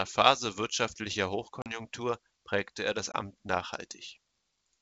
Phase wirtschaftlicher Hochkonjunktur prägte er das Amt nachhaltig.